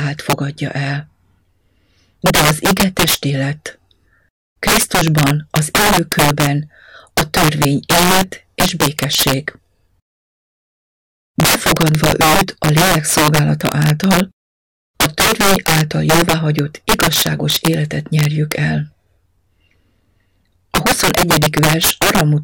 fogadja el. De az ige testélet, Krisztusban, az élőkőben, a törvény élet és békesség. Befogadva őt a lélek szolgálata által, a törvény által jóváhagyott igazságos életet nyerjük el. A 21. vers arra